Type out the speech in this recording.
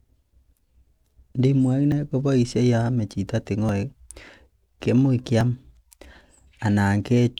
ndimu akinee koboisie yon ome chito tung'oek keimuch kiam anan kechul